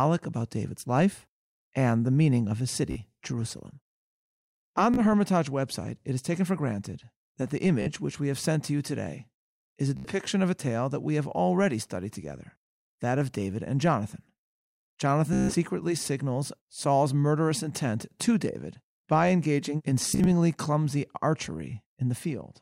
about David's life and the meaning of his city, Jerusalem. On Hermitage website, it is taken for granted that the image which we have sent to you today is a depiction of a tale that we have already studied together, that of David and Jonathan. Jonathan secretly signals Saul's murderous intent to David by engaging in seemingly clumsy archery in the field,